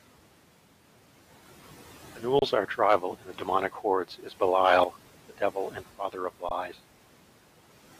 Phanuel's arch-rival in the demonic hordes is Belial the Devil and father of lies.